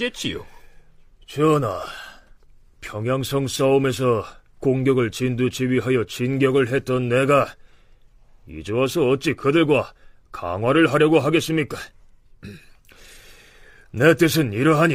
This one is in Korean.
아니겠지요. 전하, 평양성 싸움에서 공격을 진두 지휘하여 진격을 했던 내가 이제 와서 어찌 그들과 강화를 하려고 하겠습니까? 내 뜻은 이러하니